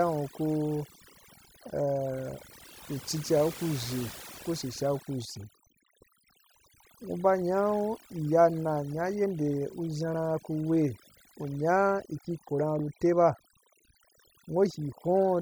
ngo ko a cucciha wuku zei kose shiya zei ngɔ ba nyã ngo iya nãã nyã yede uzarha nga kuwe unyã ikikoranga ru teba ngõ wi ghwengo